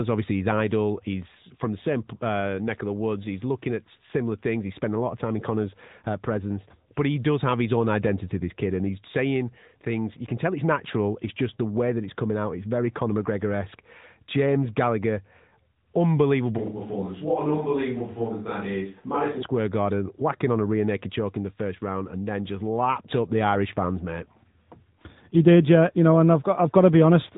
obviously his idol. He's from the same uh, neck of the woods. He's looking at similar things. He's spending a lot of time in Conor's uh, presence. But he does have his own identity, this kid, and he's saying things. You can tell it's natural. It's just the way that it's coming out. It's very Conor McGregor esque. James Gallagher, unbelievable performance. What an unbelievable performance that is. Madison Square Garden, whacking on a rear naked choke in the first round, and then just lapped up the Irish fans, mate. He did, yeah. You know, and I've got I've got to be honest.